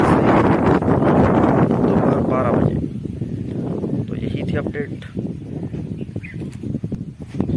दोपहर बारह बजे तो यही थी अपडेट